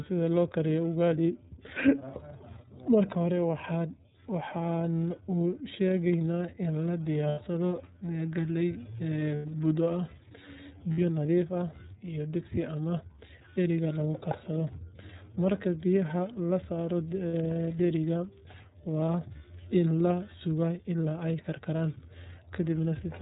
sidha lokariyo ugali, marka horee waxa usgegeyna in ladiyarsadho galey budho ahh biyo nadhif ahh iyo degsi ama deriga lagukarsadho, marka biyaha lasaro deriga wainlasuga ila eyy karkaran kadibna si